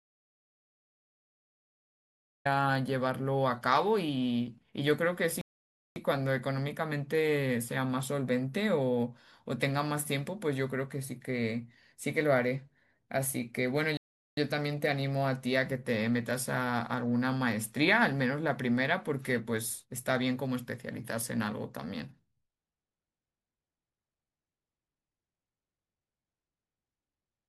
gustaría llevarlo a cabo y, y yo creo que sí, cuando económicamente sea más solvente o, o tenga más tiempo, pues yo creo que sí que sí que lo haré. Así que bueno, yo también te animo a ti a que te metas a alguna maestría, al menos la primera, porque pues está bien como especializarse en algo también.